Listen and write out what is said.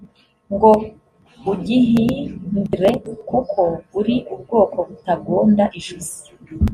ngo ugihind re kuko uri ubwoko butagonda ijosi